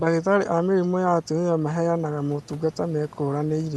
Mandagĩtarĩ a mĩrimũ ya atumia maheanaga motungata mekũranĩire